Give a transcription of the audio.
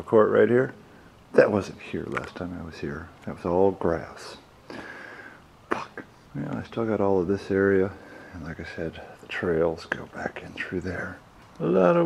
court right here. That wasn't here last time I was here. That was all grass. Fuck. Well, I still got all of this area. And like I said, the trails go back in through there. A lot of